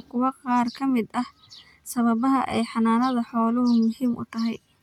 kuwan qaar ka mid ah sababaha ay xannaanada xooluhu muhiim u tahay: